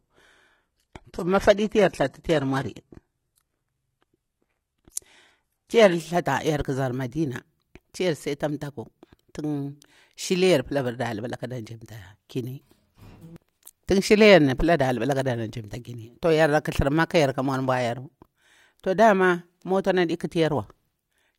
mafa di tuyar tharta tu yar mauri yar ku za madina tun yara ta thaku shiti yari da pula da laɓula kada jimta kini tun shili yaru na da labula kadara jimta kimi yarra khathur makka yarka marbwa yaru to dama motani adi khatu yaruwa